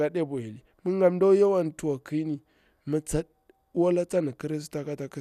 gati nda takwa yawan tuwa kim, wala tsan krista ka